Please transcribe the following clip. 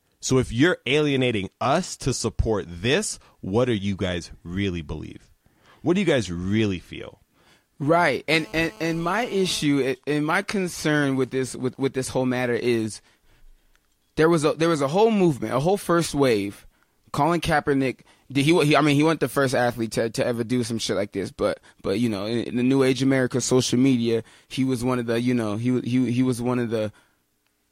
so if you're alienating us to support this, what do you guys really believe? what do you guys really feel? Right. And and and my issue and my concern with this with with this whole matter is there was a there was a whole movement, a whole first wave. Colin Kaepernick did he, he I mean he wasn't the first athlete to, to ever do some shit like this, but but you know in, in the new age America social media he was one of the you know he he he was one of the